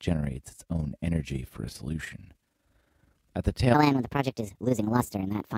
generates its own energy for a solution. At the tail end, when the project is losing luster in that final